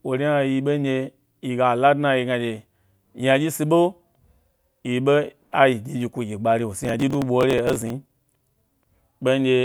wori hna yi ‘ɓe nɗye yiga la dna yi gna dye. Yna dyi si ɓe yi ɓe, ayi ɗyi ɗyi ku gi gbari wo si ynadyi du ɓore ezni, ɓ nɗye